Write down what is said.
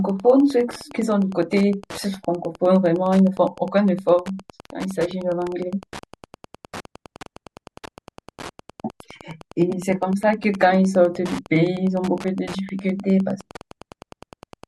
francophones, ceux qui sont du côté francophone, vraiment, ils ne font aucun effort quand il s'agit de l'anglais. Et c'est comme ça que quand ils sortent du pays, ils ont beaucoup de difficultés. Parce... que-